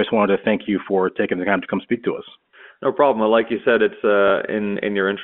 just wanted to thank you for taking the time to come speak to us. No problem. Like you said, it's uh, in in your intro.